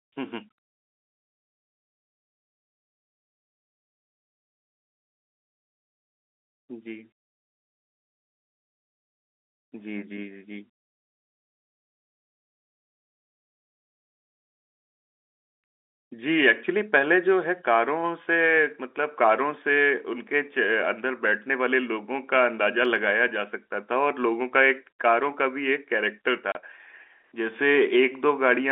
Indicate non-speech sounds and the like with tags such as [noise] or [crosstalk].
[laughs] जी जी जी जी जी actually पहले जो है कारों से मतलब कारों से उनके च- अंदर बैठने वाले लोगों का अंदाजा लगाया जा सकता था और लोगों का एक कारों का भी एक कैरेक्टर था जैसे एक दो गाड़ियां